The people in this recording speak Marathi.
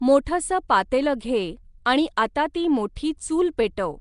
मोठसं पातेलं घे आणि आता ती मोठी चूल पेटव.